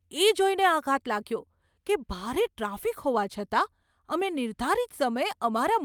એ જોઈને આઘાત લાગ્યો કે ભારે ટ્રાફિક હોવા છતાં અમે નિર્ધારિત સમયે અમારા